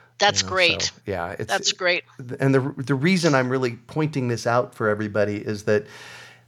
That's you know, great. So, yeah, that's great. And the the reason I'm really pointing this out for everybody is that